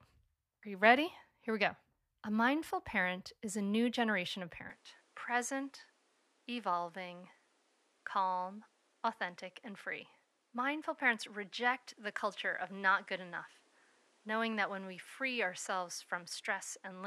are you ready here we go a mindful parent is a new generation of parent present evolving calm authentic and free mindful parents reject the culture of not good enough knowing that when we free ourselves from stress and